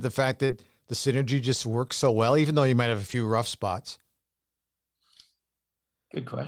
the fact that the synergy just works so well, even though you might have a few rough spots? Good